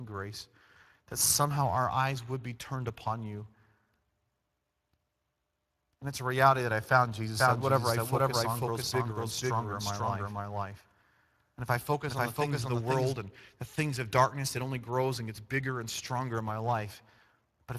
grace, that somehow our eyes would be turned upon you. And it's a reality that I found, Jesus, that whatever I focus on grows bigger and stronger in my life. And if I focus on the things of the world and the things of darkness, it only grows and gets bigger and stronger in my life. But